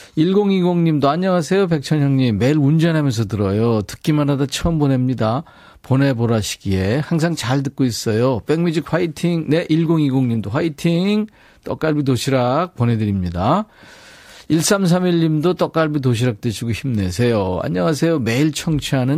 1020님도 안녕하세요, 백천형님. 매일 운전하면서 들어요. 듣기만 하다 처음 보냅니다. 보내보라 시기에 항상 잘 듣고 있어요. 백뮤직 화이팅! 네, 1020님도 화이팅! 떡갈비 도시락 보내드립니다. 1331님도 떡갈비 도시락 드시고 힘내세요. 안녕하세요. 매일 청취하는